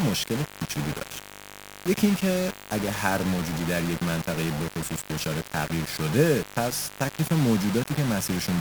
مشکل کوچولو داشت. یکی اینکه اگه هر موجودی در یک منطقه به خصوص دچار تغییر شده پس تکلیف موجوداتی که مسیرشون